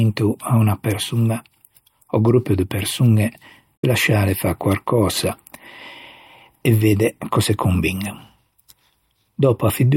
à unna persoña ò à un gruppo de persoñe pe lasciâle fâ quarcösa e vedde cöse combiñan. Dòppo a